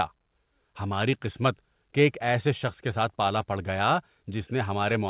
ہماری قسمت کہ ایک ایسے شخص کے ساتھ پالا پڑ گیا جس نے ہمارے